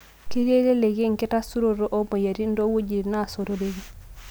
Ketii eleleki engitasuroto oomoyiaritin toowetin naasotoreki